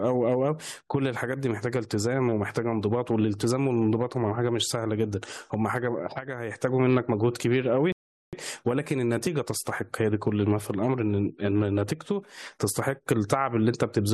او او او كل الحاجات دي محتاجه التزام ومحتاجه انضباط والالتزام والانضباط هم حاجه مش سهله جدا هم حاجه حاجه هيحتاجوا منك مجهود كبير قوي ولكن النتيجه تستحق هي دي كل ما في الامر ان ان نتيجته تستحق التعب اللي انت بتبذله